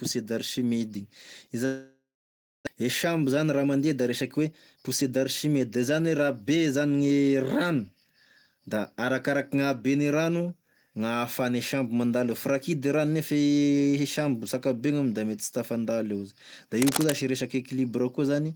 poussé d'Archimede igny, e sambo zany raha mandeha da resake oe poussé d'Archimede zany oe raha be zany gne rano da arakaraky gn'abehan'ny rano gn'afahane sambo mandalo eo, fa raha kidy e rano nefa i sambo zakabe ngamba da mety tsy tafandalo eo izy, da io koa zasy resaky ekilibra koa zany